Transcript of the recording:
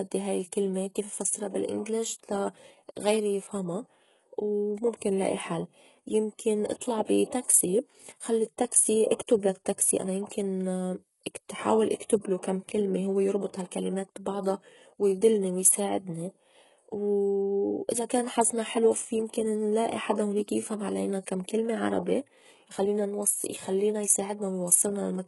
بدّي هاي الكلمة كيف فسّرا بال english لا غيري يفهما و مُمكن لائي حل، يمكن إطلع بي تاكسي خلّي التّاكسي اكتب لا تاكسي أنا يمكن حاول إكتبلو كم كلمة هوّ يربط هالكلمات بي بعضا ويدلني و يساعدني، و وإذا كان حظنا حلو في يمكن نلائي حدا هونيكي يفهم علينا كم كلمة عربي خلّينا نوصّي خلّينا يساعدنا ويوصّلنا للمكان